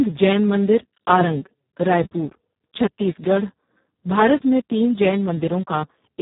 جین مندر Arang, Raipur, Chhattisgarh, Bharat میں تین جین مندروں کا